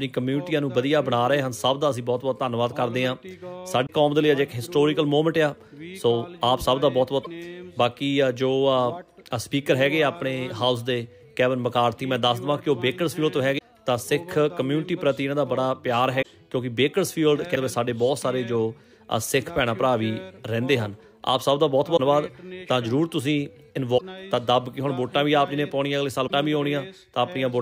ਕਮਿਊਨਿਟੀਆਂ ਨੂੰ ਵਧੀਆ ਬਣਾ ਰਹੇ ਹਨ ਸਭ ਦਾ ਅਸੀਂ ਬਹੁਤ-ਬਹੁਤ ਧੰਨਵਾਦ ਕਰਦੇ ਹਾਂ ਸਾਡੀ ਕੌਮ ਦੇ ਲਈ ਅਜੇ ਇੱਕ ਹਿਸਟੋਰੀਕਲ ਮੂਮੈਂਟ ਆ ਸੋ ਆਪ ਸਭ ਦਾ ਬਹੁਤ-ਬਹੁਤ ਬਾਕੀ ਆ ਜੋ ਆ ਸਪੀਕਰ ਹੈਗੇ ਆਪਣੇ ਹਾਊਸ ਦੇ ਕੈਵਨ ਮਕਾਰਤੀ ਮੈਂ ਦੱਸ ਦਵਾਂ ਕਿ ਉਹ ਬੇਕਰਸਫੀਲਡ ਤੋਂ ਹੈਗੇ ਤਾਂ ਸਿੱਖ ਕਮਿਊਨਿਟੀ ਪ੍ਰਤੀ ਇਹਨਾਂ ਦਾ ਬੜਾ ਪਿਆਰ ਹੈਗਾ ਕਿਉਂਕਿ ਬੇਕਰਸਫੀਲਡ ਦੇ ਵਿੱਚ ਸਾਡੇ ਬਹੁਤ ਸਾਰੇ ਜੋ ਸਿੱਖ ਭੈਣਾ ਭਰਾ ਵੀ ਰਹਿੰਦੇ ਹਨ ਆਪ ਸਭ ਦਾ ਬਹੁਤ-ਬਹੁਤ ਧੰਨਵਾਦ ਤਾਂ ਜਰੂਰ ਤੁਸੀਂ ਇਨਵੋਲਵ ਤਾਂ ਦੱਬ ਕੇ ਹੁਣ ਵੋਟਾਂ ਵੀ ਆਪ ਜੀ ਨੇ ਪਾਉਣੀਆਂ ਅਗਲੇ ਸਾਲ ਵੋਟਾਂ ਵੀ ਆਉਣੀਆਂ ਤਾਂ ਆਪਣੀਆਂ